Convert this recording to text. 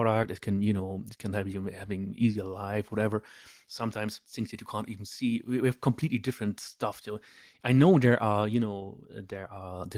it can you know it can have you having easier life whatever sometimes things that you can't even see we have completely different stuff so i know there are you know there are